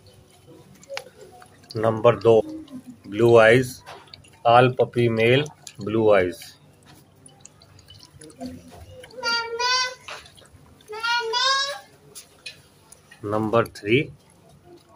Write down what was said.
number दो blue eyes आल puppy male blue eyes number three